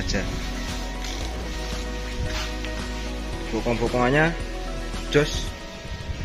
saja bokong-bokongannya jos